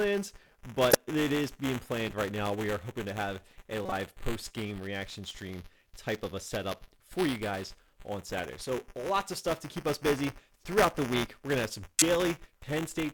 plans but it is being planned right now. We are hoping to have a live post game reaction stream type of a setup for you guys on Saturday. So lots of stuff to keep us busy throughout the week. We're gonna have some daily Penn State